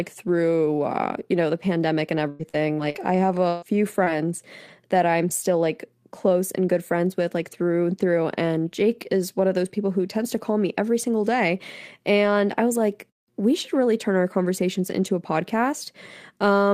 like through, uh, you know, the pandemic and everything. Like, I have a few friends that I'm still like close and good friends with like through and through and Jake is one of those people who tends to call me every single day and I was like we should really turn our conversations into a podcast um,